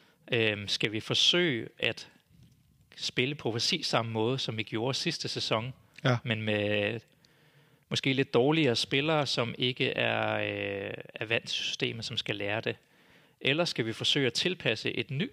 øh, skal vi forsøge at spille på præcis samme måde, som vi gjorde sidste sæson, ja. men med måske lidt dårligere spillere, som ikke er, øh, er vant til systemet, som skal lære det. Eller skal vi forsøge at tilpasse et ny